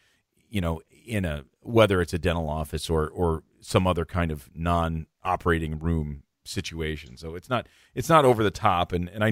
You know, in a whether it's a dental office or or some other kind of non operating room situation. So it's not it's not over the top, and and I